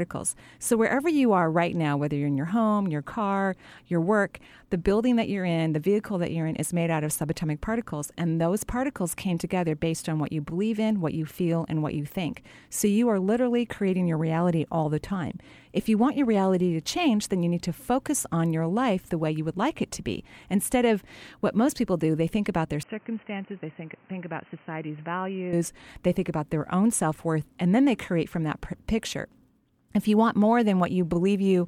particles. So wherever you are right now, whether you're in your home, your car, your work, the building that you're in, the vehicle that you're in is made out of subatomic particles. And those particles came together based on what you believe in, what you feel, and what you think. So you are literally creating your reality all the time. If you want your reality to change, then you need to focus on your life the way you would like it to be. Instead of what most people do, they think about their circumstances, they think, think about society's values, they think about their own self worth, and then they create from that pr- picture. If you want more than what you believe you